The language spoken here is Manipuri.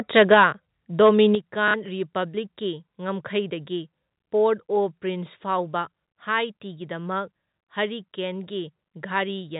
ꯅꯠꯇ꯭ꯔꯒ ꯗꯣꯃꯤꯅꯤꯀꯥꯟ ꯔꯤꯄꯕ꯭ꯂꯤꯛꯀꯤ ꯉꯝꯈꯩꯗꯒꯤ ꯄꯣꯔꯠ ꯑꯣ ꯄ꯭ꯔꯤꯟꯁ ꯐꯥꯎꯕ ꯍꯥꯏꯇꯤꯒꯤꯗꯃꯛ ꯍꯔꯤꯀꯦꯟꯒꯤ ꯘꯔꯤ